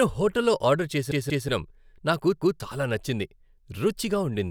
హోటల్లో ఆర్డర్ చేసిన భోజనం నాకు చాలా నచ్చింది. రుచిగా ఉండింది!